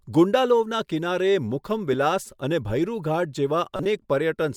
ગુંડાલોવના કિનારે મુખમ વિલાસ અને ભૈરુ ઘાટ જેવા અનેક પર્યટન